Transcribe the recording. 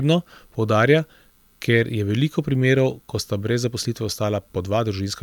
poudarja, ker je veliko primerov, ko sta brez zaposlitve ostala po dva družinska